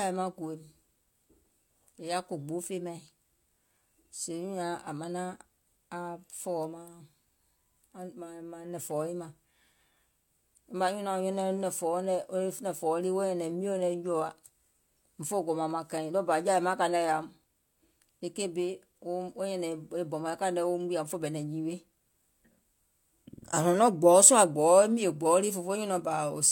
jȧwè maŋ kùwòìm, è yaȧ ko gboo fèemȧiŋ, nyùùŋ nyaŋ manaŋ aŋ fɔ̀ɔ̀wɔ̀ nɛ̀ŋ fɔ̀ɔ̀wɔ nyiŋ mȧŋ, ɗɔɔ bȧ nyùnɔ̀ɔŋ nyɛnɛŋ nɔŋ nɛ̀ŋ fɔ̀ɔ̀wɔuŋ nɛ̀ nɛ̀ŋ fɔ̀ɔ̀wɔ lii wo nyɛ̀nɛ̀ŋ mièuŋ nɛɛ̀ŋ jòwȧ muŋ fè kòmȧŋ kaìŋ ɗɔɔ bȧ kȧìŋ nɛ jȧwè maŋ yȧùm, e keì bi e nyɛ̀nɛŋ e bɔ̀mɔ̀ɛŋ eum wùyȧ fè ɓɛ̀nɛ̀ŋ jìwie, ȧŋ nɔ̀ŋ nɔŋ gbɔ̀ɔ̀ɔ sùà mìè gbɔ̀ɔ̀ɔ lii fòfoo nyùnɔ̀ɔŋ bȧ wò